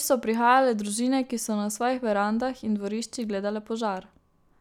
so prihajale družine, ki so na svojih verandah in dvoriščih gledale požar.